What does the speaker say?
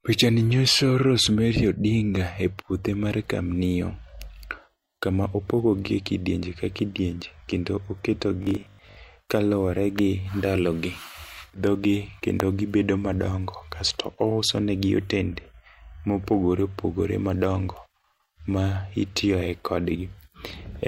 Picha ni nyiso Rosemary Odinga e puothe mar kamnio kama opogo gie kidienje ka kidienje kendo oketogi kaluwore gi ndalo gi. Opidho gi kendo gibedo madongo kasto ouso negi otende mopogore madongo ma itiyo e kodgi .